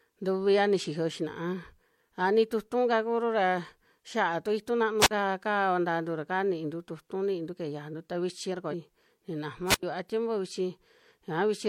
ntuvia ni xiyo xinaa. A ni tu'utu ka kuru raa xia'a tu itun naannu ka kaava ntantu ra ka niintu tu'utu nintu keje yiajantu ta vichi ra ni najma tikuaa tiempo vichi yaja vichi